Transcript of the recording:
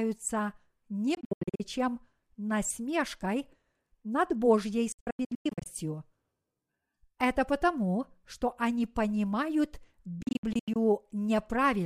являются не более чем насмешкой над Божьей справедливостью. Это потому, что они понимают Библию неправильно.